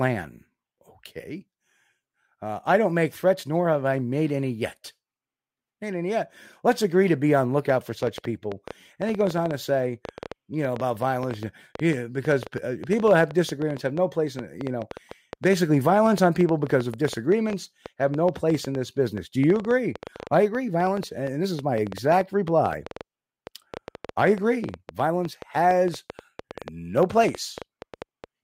clan. Okay. Uh, I don't make threats, nor have I made any yet. Made any yet. Let's agree to be on lookout for such people. And he goes on to say, you know, about violence, yeah, because uh, people that have disagreements have no place in, you know, basically violence on people because of disagreements have no place in this business. Do you agree? I agree. Violence, and this is my exact reply I agree. Violence has no place